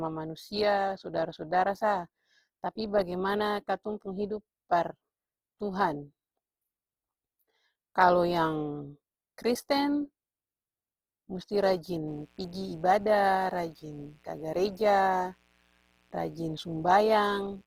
manusia sodara-sodara sa, tapi bagimana katong pung hidup par tuhan. Kalu yang kristen musti rajin pigi ibada, rajin ka gareja, rajin sumbayang,